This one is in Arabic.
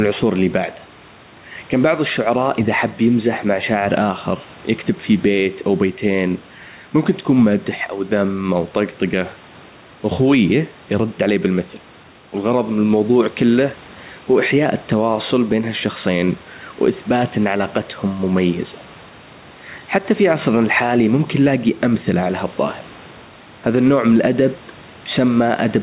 والعصور اللي بعده كان بعض الشعراء إذا حب يمزح مع شاعر آخر يكتب في بيت أو بيتين ممكن تكون مدح أو ذم أو طقطقة وخويه يرد عليه بالمثل والغرض من الموضوع كله هو إحياء التواصل بين هالشخصين وإثبات أن علاقتهم مميزة حتى في عصرنا الحالي ممكن نلاقي أمثلة على هالظاهرة هذا النوع من الأدب يسمى أدب